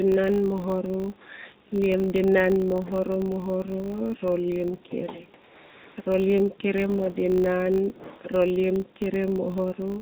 denan mo horo. liem denan mo horo. liemdenan mohoro mo horo, ro liem kere ro liem kere modenen. ro liem kere mo horo.